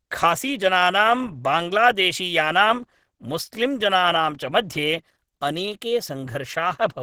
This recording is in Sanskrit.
खासीजनानां बाङ्ग्लादेशीयानां मुस्लिम्जनानां च मध्ये अनेके संघर्षाः